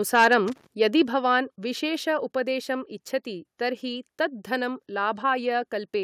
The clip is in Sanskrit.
अनुसारं यदि भवान् विशेष उपदेशम् इच्छति तर्हि तत् धनं लाभाय कल्पेत।